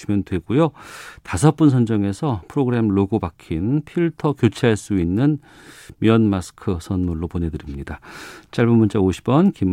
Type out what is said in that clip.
되고요. 다섯 분 선정해서 프로그램 로고 박힌 필터 교체할 수 있는 면 마스크 선물로 보내드립니다. 짧은 문자 50원, 긴